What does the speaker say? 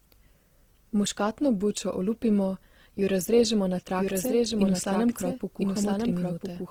Muškatno bučo olupimo, jo razrežemo na trakce in v slanem kropu kuhamo tri minute.